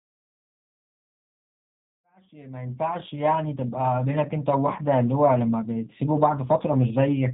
اه اه انت ما ينفعش ما ينفعش يعني تبقى بينك انت وواحدة اللي هو لما بتسيبوا بعض فترة مش زيك